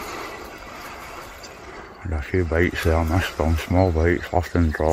a few bites there, missed them, small bites, left and dropped.